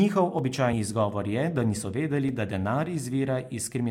Njihov običajni izgovor je, da niso vedeli, da denar izvira iz